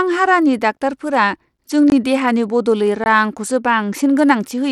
हारानि डाक्टारफोरा जोंनि देहानि बदलै रांखौसो बांसिन गोनांथि